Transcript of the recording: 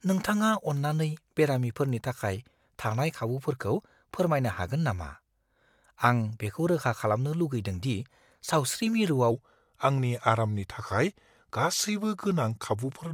नोंथाङा अन्नानै बेरामिफोरनि थाखाय थानाय खाबुफोरखौ फोरमायनो हागोन नामा? आं बेखौ रोखा खालामनो लुगैदों दि सावस्रि मिरुआव आंनि आरामनि थाखाय गासैबो गोनां खाबुफोर